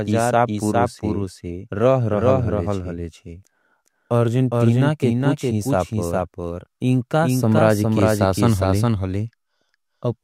हजार ईसा पूर्व से रह रहल छे। अर्जेंटीना के कुछ हिस्सा पर इनका समाज के शासन हले छे।